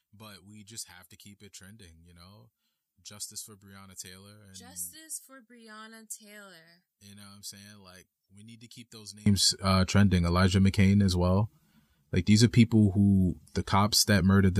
but we just have to keep it trending. You know, justice for Breonna Taylor and justice for Breonna Taylor. You know what I'm saying? Like we need to keep those names uh, trending. Elijah McClain as well. Like these are people who the cops that murdered